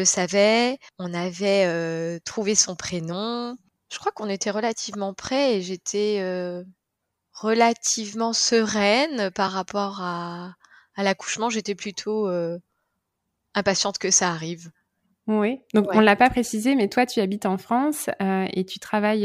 le savait. On avait trouvé son prénom. Je crois qu'on était relativement prêts et j'étais relativement sereine par rapport à l'accouchement. J'étais plutôt impatiente que ça arrive. Oui, donc on ne l'a pas précisé, mais toi, tu habites en France euh, et tu travailles